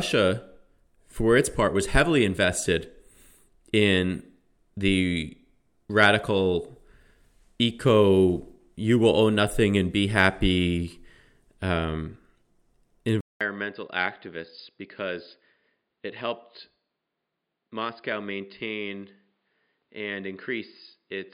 Russia for its part, was heavily invested in the radical eco, you will own nothing and be happy um, environmental activists because it helped Moscow maintain and increase